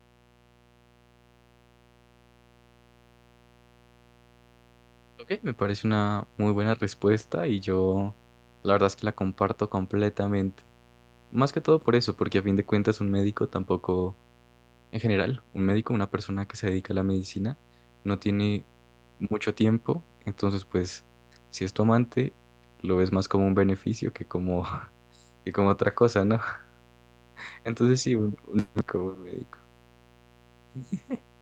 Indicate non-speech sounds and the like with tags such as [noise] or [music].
Ok, me parece una muy buena respuesta y yo la verdad es que la comparto completamente. Más que todo por eso, porque a fin de cuentas un médico tampoco, en general, un médico, una persona que se dedica a la medicina, no tiene mucho tiempo, entonces pues si es tu amante, lo ves más como un beneficio que como, [laughs] que como otra cosa, ¿no? [laughs] Entonces sí, un médico, un médico.